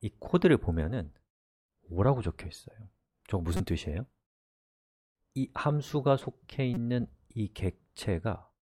이 코드를 보면은 5라고 적혀 있어요 저거 무슨 뜻이에요? 이 함수가 속해 있는 이 객체가